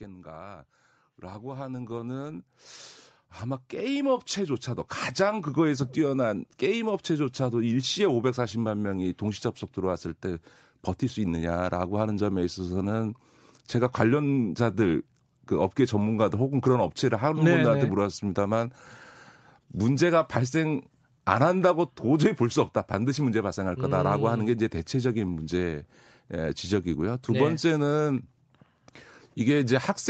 있겠는가라고 하는 거는 아마 게임 업체조차도 가장 그거에서 뛰어난 게임 업체조차도 일시에 540만 명이 동시 접속 들어왔을 때 버틸 수 있느냐라고 하는 점에 있어서는 제가 관련자들 그 업계 전문가들 혹은 그런 업체를 하는 네네. 분들한테 네. 물어봤습니다만 문제가 발생 안 한다고 도저히 볼 수 없다. 반드시 문제 발생할 거다라고 음. 하는 게 이제 대체적인 문제 지적이고요. 두 네. 번째는 이게 이제